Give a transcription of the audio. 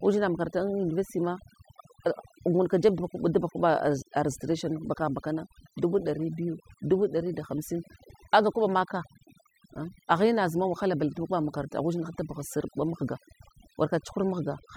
udzina makaranta an university ma jeb ka da bugh kwaɓa registration nu mbaka mbakana, dubu dari biyu, dubu dari biyu, dubu dari da hamsin, aga kwaɓa maka an agha inazma wahala balete kwaɓa makaranta, agha udzinha taɓgha surɓa mahga, warka chuhurmahga,